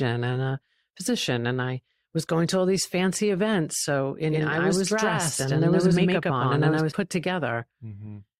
and a physician, and I was going to all these fancy events. So in I was dressed and there was makeup on and I was put together. Mm-hmm.